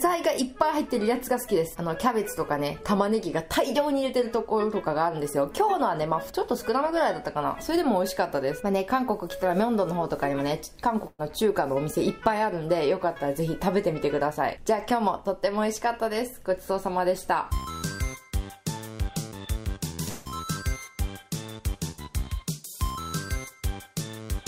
材がいっぱい入ってるやつが好きですあのキャベツとかね玉ねぎが大量に入れてるところとかがあるんですよ今日のはねまあちょっと少なめぐらいだったかなそれでも美味しかったですまあね韓国来たらミョンドンの方とかにもね韓国の中華のお店いっぱいあるんでよかったらぜひ食べてみてくださいじゃあ今日もとっても美味しかったですごちそうさまでした